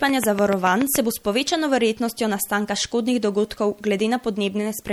sklepanja zavarovanj se bo s povečano verjetnostjo nastanka škodnih dogodkov glede na podnebne